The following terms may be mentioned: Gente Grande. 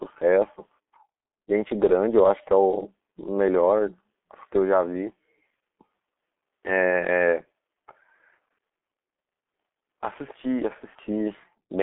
sucesso. Gente Grande, eu acho que é o melhor dos que eu já vi. Assisti, assisti. Bem